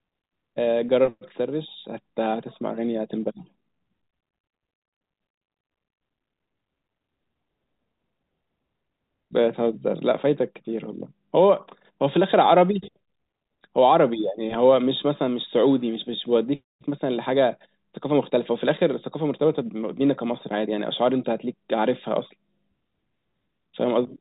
آه جرب تسرش هت... هتسمع أغاني هتنبسط بتهزر لا فايتك كتير والله هو هو في الاخر عربي هو عربي يعني هو مش مثلا مش سعودي مش مش بيوديك مثلا لحاجه ثقافه مختلفه وفي الاخر الثقافه مرتبطه بينا كمصر عادي يعني اشعار انت هتليك عارفها اصلا فاهم قصدي